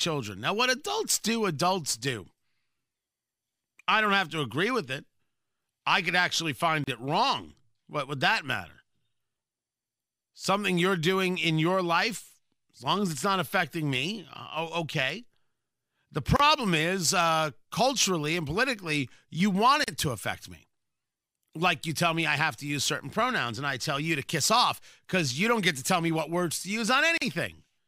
children. Now, what adults do, adults do. I don't have to agree with it. I could actually find it wrong. What would that matter? Something you're doing in your life, as long as it's not affecting me, uh, okay. The problem is uh, culturally and politically, you want it to affect me like you tell me I have to use certain pronouns and I tell you to kiss off because you don't get to tell me what words to use on anything.